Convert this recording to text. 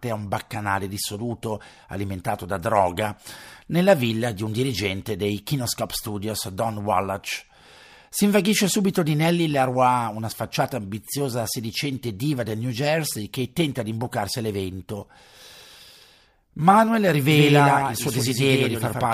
a un baccanale dissoluto alimentato da droga nella villa di un dirigente dei Kinoscope Studios, Don Wallach. Si invaghisce subito di Nellie Leroy, una sfacciata ambiziosa sedicente diva del New Jersey che tenta di imboccarsi all'evento. Manuel rivela il suo desiderio di far parte